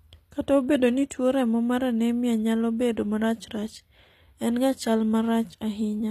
kata obedo ni tuo remo mar anemia nyalo bedo marachrach, en ga chal marach ahinya